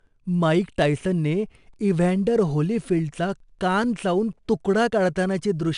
mic टायसनने Evander होलीफील्डचा कान चावून तुकडा काढतानाचे दृश्य